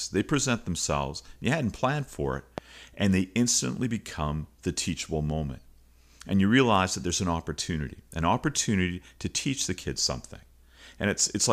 They present themselves. You hadn't planned for it, and they instantly become the teachable moment. And you realize that there's an opportunity, an opportunity to teach the kids something. And it's it's